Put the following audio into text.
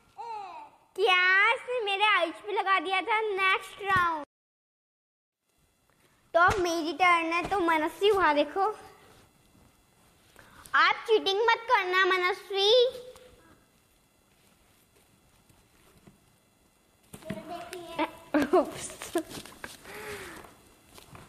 है क्या इसने मेरे आईज पे लगा दिया था नेक्स्ट राउंड तो अब मेरी टर्न है तो मनस्वी वहां देखो आप चीटिंग मत करना मनस्वी Oops.